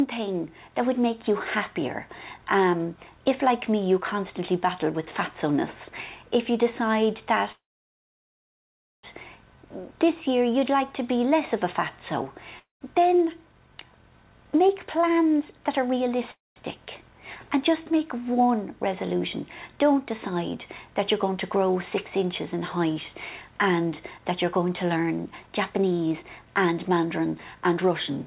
thing that would make you happier. Um, if, like me, you constantly battle with fatso-ness, if you decide that this year you'd like to be less of a fatso, then make plans that are realistic and just make one resolution. Don't decide that you're going to grow six inches in height and that you're going to learn Japanese and Mandarin and Russian.